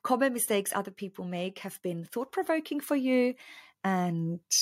common mistakes other people make have been thought provoking for you. And